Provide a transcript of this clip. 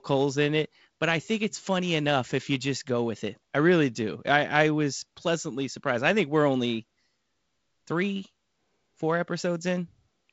holes in it. But I think it's funny enough if you just go with it. I really do. I, I was pleasantly surprised. I think we're only three, four episodes in,